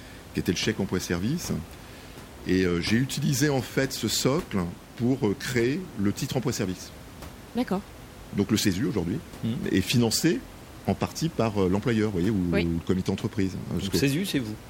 qui était le chèque emploi service. Et euh, j'ai utilisé en fait ce socle pour euh, créer le titre emploi-service. D'accord. Donc le CESU aujourd'hui mmh. est financé en partie par euh, l'employeur, vous voyez, ou, le comité entreprise. Hein, Donc CESU, c'est vous